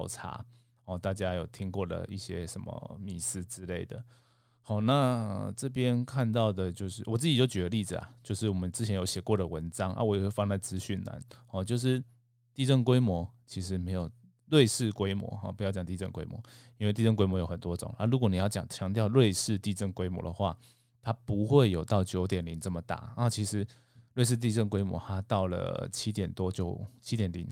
查，哦，大家有听过的一些什么迷事之类的。好，那这边看到的就是我自己就举个例子啊，就是我们之前有写过的文章啊，我也会放在资讯栏。哦，就是地震规模其实没有瑞士规模哈，不要讲地震规模，因为地震规模有很多种啊。如果你要讲强调瑞士地震规模的话，它不会有到九点零这么大啊。其实。瑞士地震规模，它到了七点多就七点零